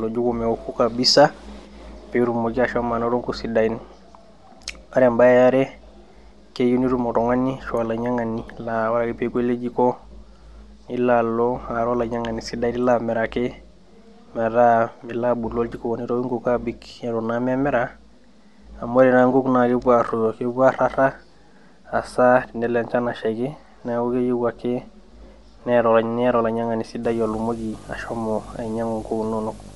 ilo jiko meoku kabisa petumoki ashomo anoto inkuk sidain ore embaye eare keyiu nitum oltung'ani ashu olainyiang'ani laa ore ake peeku ele jiko nilo alo aata olainyiang'ani sidai lilo amiraki metaa milo abolu oljiko nitoki inkuk abik eton naa memira amu ore naa inkuk naa kepuo arruoyo kepuo arrara asaa belo enchan ashaiki neeku keyieu ake niata olainyiang'ani sidai otumoki ashomo ainyiang'u inkuk inonok.